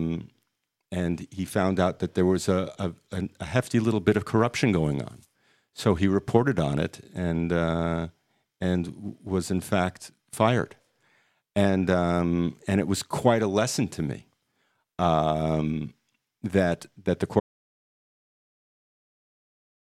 and he found out that there was a, a, a hefty little bit of corruption going on. So he reported on it and, uh, and was in fact fired. And, um, and it was quite a lesson to me um, that, that the